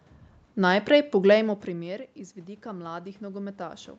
Najprej poglejmo primer iz vidika mladih nogometašev.